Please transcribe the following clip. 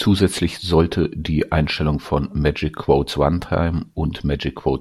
Zusätzlich sollte die Einstellung von "magic_quotes_runtime" und